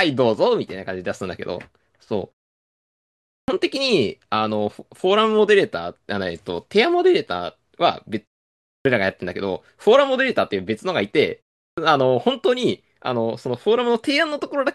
い、どうぞ、みたいな感じで出すんだけど、そう。本的に、あの、フォフォーラムモデレーター、あの、えっと、テアモデレーターは別、俺らがやってんだけど、フォーラムモデレーターっていう別のがいて、あの、本当に、あの、そのフォーラムの提案のところだ